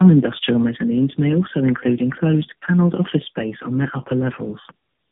industrial mezzanines may also include enclosed, paneled office space on their upper levels.